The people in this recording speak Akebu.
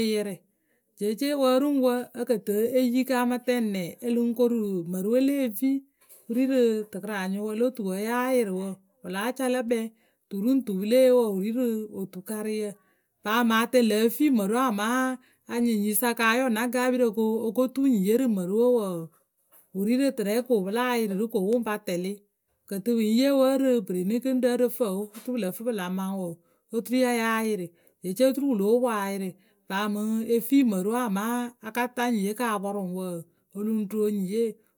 yɩrɩ. Jeece wǝ ri ŋ wǝ ǝ kǝ tɨ e yi kǝ a mɨ tɛŋ nɛ ǝ lǝŋ koru mǝrǝwe le e fii wǝ ri tɨkranyɩwǝ lo tuwǝ yáa yɩrɩ wǝ; Wǝ láa ca lǝ kpɛ. Tu ru ŋ tu pǝ lée yee wǝǝ wǝ ri rǝ otukareɨyǝ. Paa mǝŋ a tɛŋ lǝ e fii mǝrǝ amaa a nyɩŋ nyiyǝ sa ka yɔ na gaapirǝ kɨ o ko tuu nyiye rǝ mǝrǝ we wǝǝ, wǝ ri rǝ tɨrɛ ko pǝ láa yɩrɩ rǝ ko wǝ ŋ pa tɛlɩ. Pǝ kǝ tɨ pǝ ŋ yee wǝ ǝrɨ bwerenigɨŋrǝ, ǝrǝ fǝŋ o, oturu pǝ lǝ fǝ pǝ la maŋ wǝǝ, oturu ya yáa yɩrɩ jeece oturu wǝ lóo poŋ a yɩrɩ paa mǝŋ e fii mǝrǝwe amaa a ka ta nyiye kɦ a pɔrʊ ŋwǝ wǝǝ, o ŋ roo nyiye